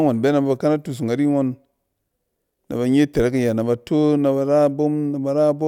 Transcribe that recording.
ngɔn bɛ nɛ ba kana tusung ari ngɔn nɛ ban ye tɛrɛk iyɛ na ba to nɛ bar a abom, nɛ bar abom